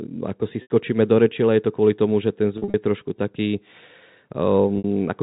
ako si skočíme do reči, ale je to kvôli tomu, že ten zvuk je trošku taký, um, ako